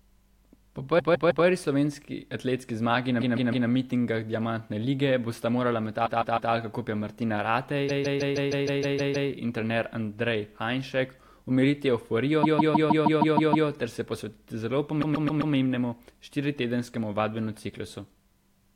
Po prvi slovenski atletski zmagi na mitingih diamantne lige bosta morala metalka kopja Martina Ratej in trener Andrej Hajnšek umiriti evforijo ter se posvetiti zelo pomembnemu štiritedenskemu vadbenemu ciklusu.